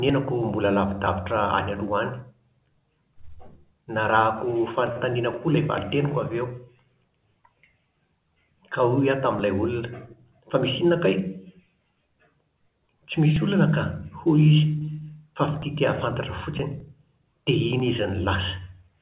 fonenako mbola lavidavitra any aloha any. Narahako fanontaniana koa ilay valinteniko avy eo. Ka hoy aho tamin'ilay olona: Fa misy inona kay? Tsy misy olana ka, hoy izy, fa fitia te-hahafantatra fotsiny. Dia iny izy no lasa.